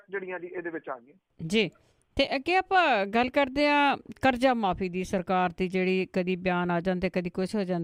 ਜਿਹੜੀਆਂ ਜੀ ਇਹਦੇ ਵਿੱਚ ਆ ਗਈਆਂ ਜੀ ਤੇ ਅੱਗੇ ਆਪਾਂ ਗੱਲ ਕਰਦੇ ਆ ਕਰਜ਼ਾ ਮਾਫੀ ਦੀ ਸਰਕਾਰ ਦੀ ਜਿਹੜੀ ਕਦੀ ਬਿਆਨ ਆ ਜਾਂਦੇ ਕਦੀ ਕੁਝ ਹੋ